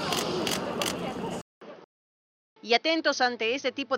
y atentos ante este tipo